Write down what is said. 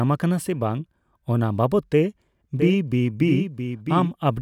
ᱟᱠᱟᱱᱟ ᱥᱮ ᱵᱟᱝ ᱚᱱᱟ ᱵᱟᱵᱚᱫᱛᱮ ᱵᱤᱹᱵᱤᱹᱵᱤ ᱟᱢ